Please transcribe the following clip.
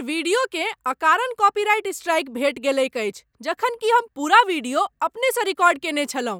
वीडियोकेँ अकारण copyright strike भेटि गेलैक अछि। जखन कि हम पूरा वीडियो अपनेसँ रिकॉर्ड कयने छलहुँ।